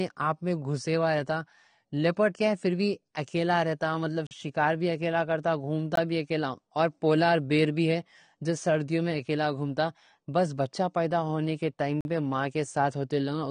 آپ میں گھسے وا رہتا۔ لپٹ کیا ہے پھر بھی اکیلا رہتا، مطلب شکار بھی اکیلا کرتا، گھومتا بھی اکیلا اور پولار بیر بھی ہے۔ جو سردیوں میں اکیلا گھومتا، بس بچہ پیدا ہونے کے ٹائم پہ ماں کے ساتھ ہوتے لوگ،